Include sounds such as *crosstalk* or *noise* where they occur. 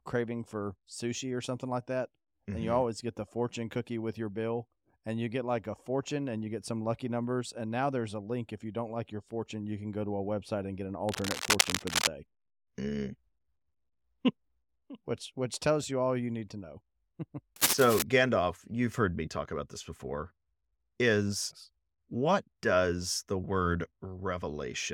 craving for sushi or something like that, mm-hmm. and you mm-hmm. always get the fortune cookie with your bill and you get like a fortune and you get some lucky numbers. And now there's a link. If you don't like your fortune, you can go to a website and get an alternate fortune for the day. Mm. *laughs* which which tells you all you need to know. *laughs* so Gandalf, you've heard me talk about this before. Is what does the word revelation